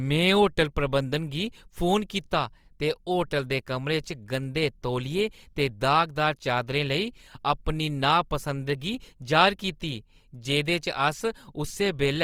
में होटल प्रबंधन गी फोन कीता ते होटल दे कमरे च गंदे तौलिये ते दागदार चादरें लेई अपनी नापसंदगी जाह्र‌र कीती जेह्दे च अस उस्सै बेल्लै